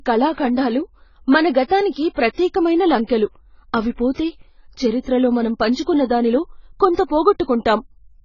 కళాఖండాలు మన గతానికి ప్రత్యేకమైన లంకెలు, అవి పోతే, చరిత్రలో మనం పంచుకున్న దానిలో కొంత పోగొట్టుకుంటాం.